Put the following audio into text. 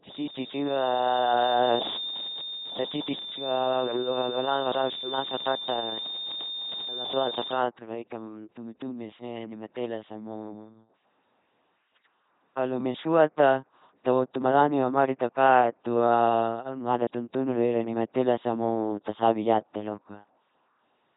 titi a iwa datitik bua balanga abis masa ata tamaton ta ka tura ikan tumis-tumis ira ni matelas a mo. Kalau me suat a, tawotu marani wamari taka tua ngada tuntunu ra ira ni matelas a mo tasabi jatei loka